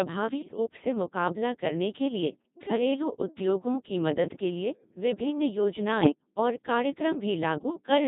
प्रभावी रूप से मुकाबला करने के लिए घरेलू उद्योगो की मदद के लिए विभिन्न योजनाएं और कार्यक्रम भी लागू कर